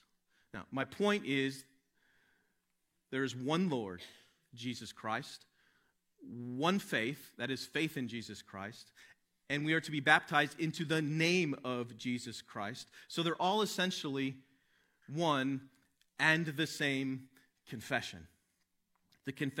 Now, my point is there is one Lord, Jesus Christ, one faith, that is faith in Jesus Christ, and we are to be baptized into the name of Jesus Christ. So they're all essentially one and the same confession. The confession